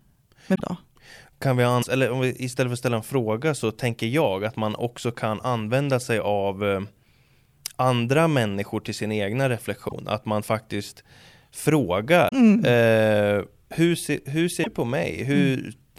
Men idag. Kan vi eller om vi, istället för att ställa en fråga så tänker jag att man också kan använda sig av eh, andra människor till sin egna reflektion. Att man faktiskt frågar. Mm. Eh, hur, se, hur ser på mig? Hur mm